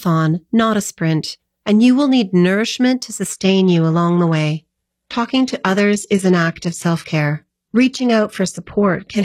not a sprint, and you will need nourishment to sustain you along the way. Talking to others is an act of self care. Reaching out for support can